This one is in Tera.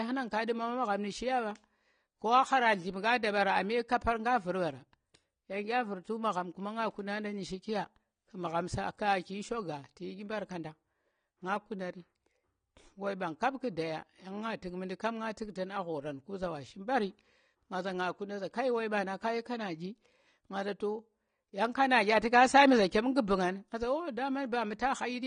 yang nang ka nɗuma ɓa magham nu̱ shiya ɓa, ko a khara nllip nga da ɓara a me kapar nga vu̱r ɓara ɗya vu̱r tu̱ mɓu̱ magham kuma nga kuna da nu̱ ɗyi nu̱ shiki ya, ƙu̱ magham sa aa ki shoga tu̱ yi ɗyi markannda nga kunari, woi ɓang kap ƙu̱ daya yang nga tu̱k mu̱ndi kap nga tu̱ktang a ghooran ku za wa shi mbari nga zanga kuna, za kai woi ɓana ka yi kanaɗyi nga za to yang kanaɗyang tu̱ko sami za chem ngubungan nga za ohoh mba mbu ta gha yit